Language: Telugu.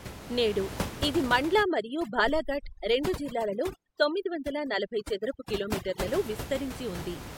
నేడు, ఇది మండ్లా మరియు బాలాఘాట్ రెండు జిల్లాలలో తొమ్మిది వందల నలభై చదరపు కిలోమీటర్లలో విస్తరించి ఉంది.